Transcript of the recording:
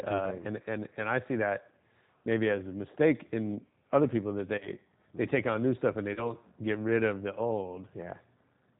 uh, and and and I see that maybe as a mistake in other people that they they take on new stuff and they get rid of the old. Yeah,